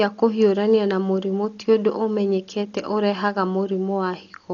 kũhiũrania na mĩrimũ ti ũndũ ũmenyekete ũrehaga mũrimũ wa higo.